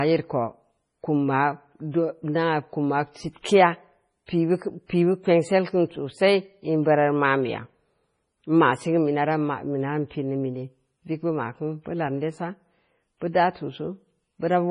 yere ko kumma doo kuma sitkeya, pibu-pibu kpengsel kin sosai in bira reu ma’nbeya nma songu mena ran ma’n mena ran pin neu mene, vig bu ma’n, bu lam lesu bud aa tusu, bu dabu